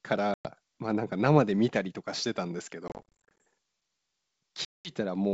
から、まあなんか生で見たりとかしてたんですけど、気たらも